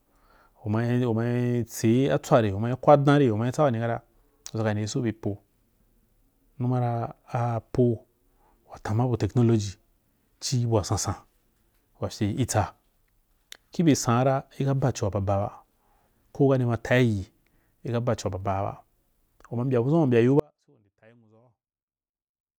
umai-umai tsetsware umai kwadanre umai tsa wane ata, utsakaa udexisobe, po numara apo watama bu technology chii bua sansan wafye itsa, kibye san’are ma tai yii, ika baxho baba aba uma mbya buzuma uma mbyayiuba